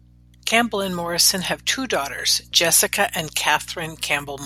Campbell and Morrison have two daughters, Jessica and Catherine